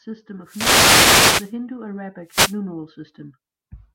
system of numerals is the Hindu-Arabic numeral system.